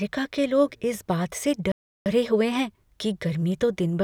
America के लोग इस बात से डरे हुए हैं कि गर्मी तो दिन ब